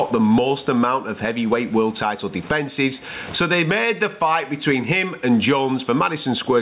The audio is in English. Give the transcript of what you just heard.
the most amount of heavyweight world title defences. So they made the fight between him and Jones for Madison Square